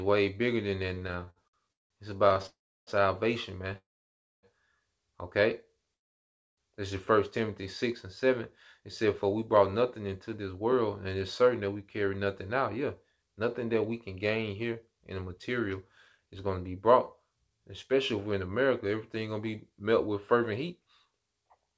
way bigger than that now. It's about salvation, man. Okay? This is first Timothy six and seven. It said, For we brought nothing into this world, and it's certain that we carry nothing out. Yeah. Nothing that we can gain here in the material is going to be brought especially if we're in America, everything gonna be melt with fervent heat.